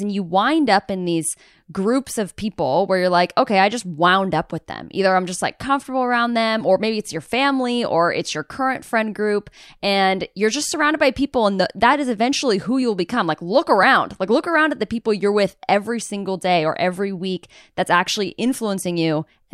and you wind up in these groups of people where you're like, okay, I just wound up with them. Either I'm just like comfortable around them, or maybe it's your family or it's your current friend group. And you're just surrounded by people, and the, that is eventually who you'll become. Like, look around, like, look around at the people you're with every single day or every week that's actually influencing you.